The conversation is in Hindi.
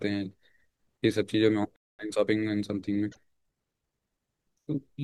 हैं ये सब चीज़ों में ऑनलाइन शॉपिंग एंड समथिंग में